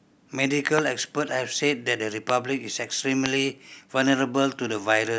medical expert have said that the Republic is extremely vulnerable to the virus